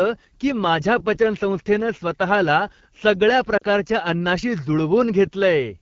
की माझ्या पचनसंस्थेनं स्वतःला सगळ्या प्रकारच्या अन्नाशी जुळवून घेतलंय.